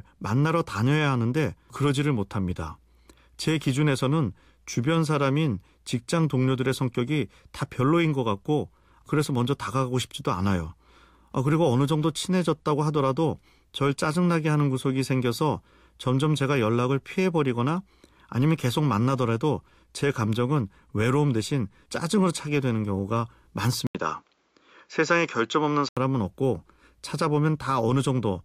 만나러 다녀야 하는데 그러지를 못합니다. 제 기준에서는 주변 사람인 직장 동료들의 성격이 다 별로인 것 같고 그래서 먼저 다가가고 싶지도 않아요. 아, 그리고 어느 정도 친해졌다고 하더라도 절 짜증나게 하는 구석이 생겨서 점점 제가 연락을 피해버리거나 아니면 계속 만나더라도 제 감정은 외로움 대신 짜증으로 차게 되는 경우가 많습니다. 세상에 결점 없는 사람은 없고 찾아보면 다 어느 정도